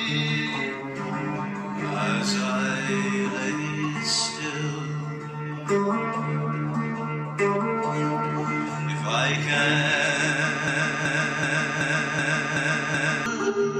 as I lay still. If I can.